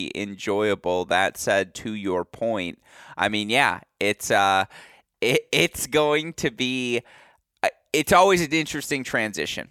enjoyable. That said, to your point, I mean, yeah, it's uh, it, it's going to be it's always an interesting transition,